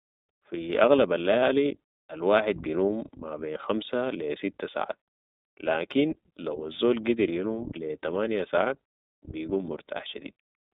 في اغلب الليالي الواحد بينوم ما بين خمسة لي ستة ساعات. لكن لو الزول قدر ينوم لي تمانيه ساعات بيقوم مرتاح شديد.